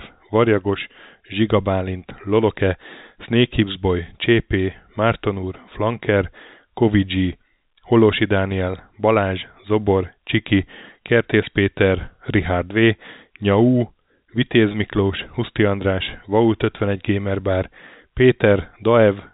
Varjagos, Zsigabálint, Loloke, Snake Boy, CP, Márton úr, Flanker, Kovicsi, Holosi Dániel, Balázs, Zobor, Csiki, Kertész Péter, Richard V, Nyau, Vitéz Miklós, Huszti András, Vaut 51 Gamerbár, Péter, Daev,